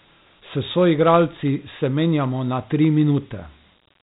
S soigralci se menjamo na tri minute.